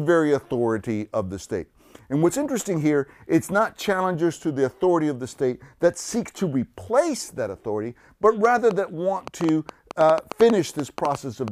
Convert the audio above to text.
very authority of the state and what's interesting here it's not challengers to the authority of the state that seek to replace that authority but rather that want to uh, finish this process of